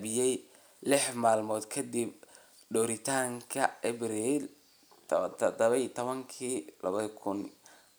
lix maalmood kadib duritaanka - Abriil 17, 2014.